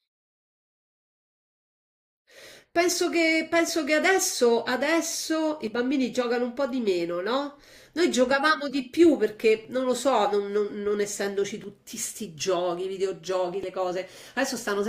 Penso che, penso che adesso, adesso i bambini giocano un po' di meno, no? Noi giocavamo di più perché, non lo so, non, non- non essendoci tutti sti giochi, videogiochi, le cose, adesso stanno